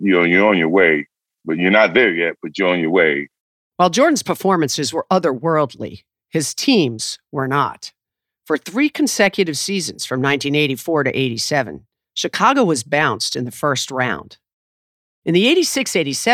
you know you're on your way, but you're not there yet, but you're on your way. While Jordan's performances were otherworldly, his teams were not. For three consecutive seasons from 1984 to 87, Chicago was bounced in the first round. In the 86 87